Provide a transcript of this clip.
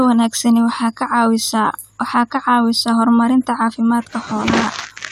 wanaagsani waxay ka caawisaa horumarinta caafimaadka xoolaha.